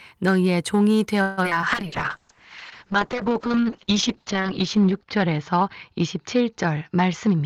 너희의 종이 되어야 하리라. 마태복음 20장 26절에서 27절 말씀입니다.